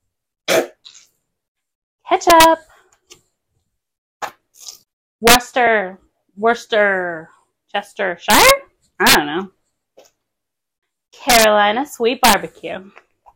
ketchup, Worcester, Worcester, Chestershire? I don't know. Carolina sweet barbecue.